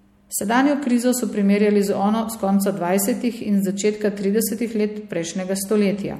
Sedanjo krizo so primerjali z ono s konca dvajsetih in z začetka tridesetih let prejšnjega stoletja.